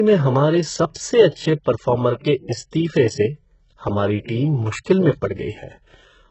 में हमारे सबसे अच्छे परर्फॉर्मर के इस्तीफ़े से हमारी टीम मुश्किल में पड़ गई है